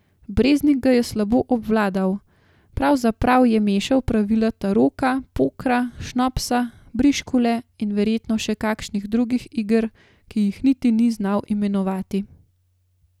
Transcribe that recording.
Breznik ga je slabo obvladal, pravzaprav je mešal pravila taroka, pokra, šnopsa, briškule in verjetno še kakšnih drugih iger, ki jih niti ni znal imenovati.